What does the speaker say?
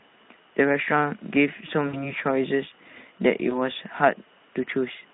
the restaurant gave so choices that IT was hard to choose